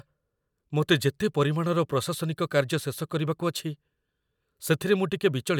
ମୋତେ ଯେତେ ପରିମାଣର ପ୍ରଶାସନିକ କାର୍ଯ୍ୟ ଶେଷ କରିବାକୁ ଅଛି, ସେଥିରେ ମୁଁ ଟିକେ ବିଚଳିତ।